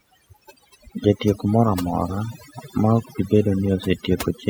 Jatieko moro amora ma ok bi bedo ni osetieko